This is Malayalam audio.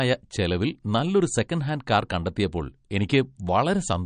ചിലവിൽ നല്ലൊരു സെക്കൻഡ് ഹാൻഡ് കാർ കണ്ടെത്തിയപ്പോൾ എനിക്ക് വളരെ